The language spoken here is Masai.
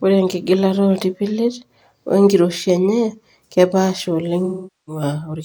Ore enkigilata ooiltipilit oenkiroshi enye kepaasha oleng